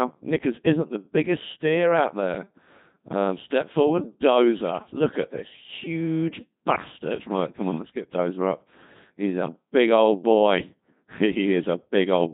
Knickers isn't the biggest steer out there. Um, step forward, Dozer. Look at this huge bastard. Right, come on, let's get Dozer up. He's a big old boy. he is a big old